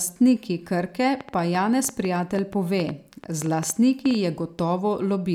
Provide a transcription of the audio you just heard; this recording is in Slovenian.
lastniki Krke pa Janez Prijatelj pove: 'Z lastniki je gotovo